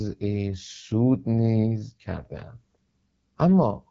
وضعی سود نیز کردند اما